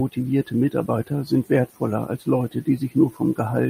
motivierte Mitarbeiter sind wertvoller als Leute, die sich nur vom Gehalt